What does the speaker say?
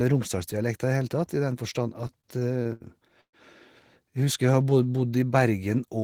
Eller Romsdals-dialekta i hele tatt, i den forstand at jeg husker jeg har bo bodd i Bergen